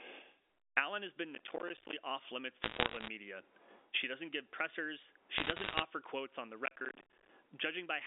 Allen has been notoriously off limits to Portland media. She doesn't give pressers, she doesn't offer quotes on the record. Judging by